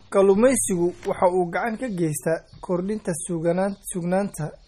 Kalluumaysigu waxa uu gacan ka geystaa kordhinta sugnaanta